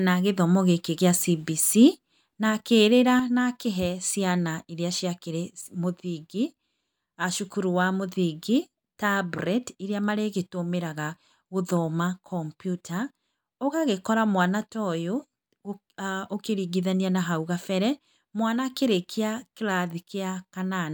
gĩthomo gĩkĩ gĩa cibici na akĩrĩra na akĩhe ciana ĩrĩa ciakĩrĩ mũthingi, acukuru wa mũthingi tablet irĩa marĩgĩtũmĩraga gũthoma kompiuta. Ogagĩkora mwana ta ũyũ ũkĩringithania na hau gabere mwana akĩrĩkia kĩrathi gĩa kanana